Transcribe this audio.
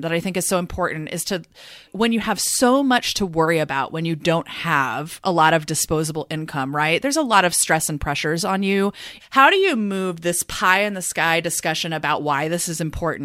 that I think is so important is to when you have so much to worry about, when you don't have a lot of disposable income, right? There's a lot of stress and pressures on you. How do you move this pie in the sky discussion about why this is important